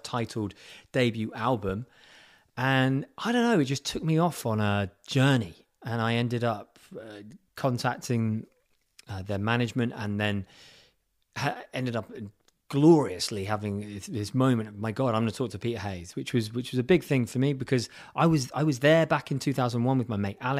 titled debut album. And I don't know, it just took me off on a journey. And I ended up uh, contacting uh, their management and then ha- ended up gloriously having this moment. My God, I'm going to talk to Peter Hayes, which was which was a big thing for me because I was I was there back in 2001 with my mate